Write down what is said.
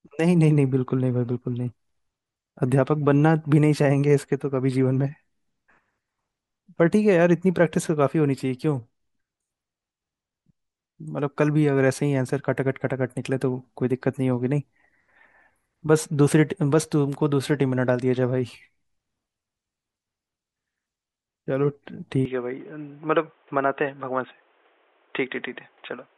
नहीं नहीं नहीं बिल्कुल नहीं भाई बिल्कुल नहीं अध्यापक बनना भी नहीं चाहेंगे इसके तो कभी जीवन में पर ठीक है यार इतनी प्रैक्टिस तो काफी होनी चाहिए क्यों मतलब कल भी अगर ऐसे ही आंसर खटाखट खटाखट निकले तो कोई दिक्कत नहीं होगी नहीं बस दूसरी टी- बस तुमको दूसरी टीम में ना डाल दिया जाए भाई चलो ठीक है भाई मतलब मनाते हैं भगवान से ठीक ठीक ठीक है चलो